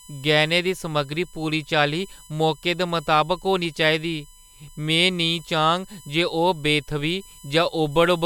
गैह्‌नें दी समग्गरी पूरी चाल्ली मौके दे मताबक होनी चाहिदी। में निं चाह्ङ जे ओह् बेथʼवी जां ओभड़